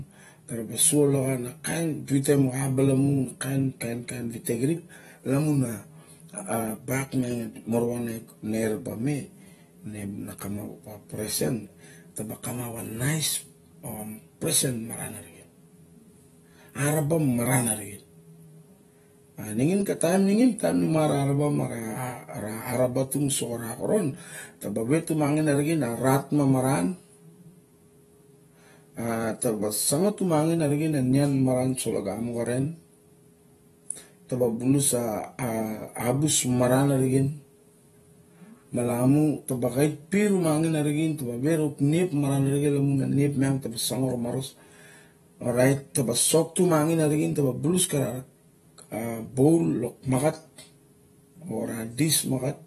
Di ra ba suo laxa a na kain pite moxa balamu kain, kain, kain pite xirip lamun a bak miang e morowa di eraba me i me na kamap opa a present. Ta ba kamap a nois o presen maran. A araba maran arixen. Nexen ka taim nixin taim mi ma ra waaraba ma araba tung uso xa ra xoron taba vet tumangin arixen ka ra rat mamaran a ta ba sosoxat tumaxin arixin a nian uso lagamo xa ren, ta ba bulus a- a abus maran arixen, malamu ta ba xait puu rumangin arixen, malamu ta ba vet auk niep maran arixen lamun a niep miang ta ba saxat a maros. Orait ta ba sok tumangin arixen ta ba bulus ka boul lok makat or dish maxat.